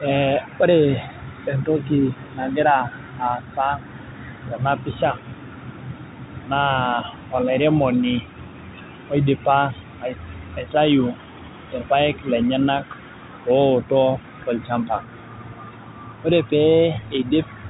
Ee ore entoki nagira aasa tena pisha naa olairemoni oidipa aitayu irpaek lenyenak ooto tolchampa. ore pee idipi